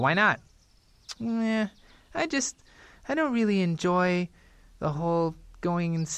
why not? yeah, I just, I don't really enjoy the whole going and